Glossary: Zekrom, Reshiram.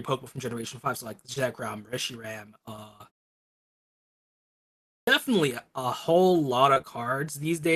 Pokemon from Generation Five, so like Zekrom, Reshiram, uh, definitely a whole lot of cards these